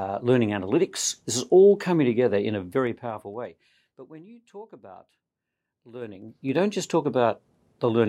uh, learning analytics, this is all coming together in a very powerful way. But when you talk about learning, you don't just talk about the learning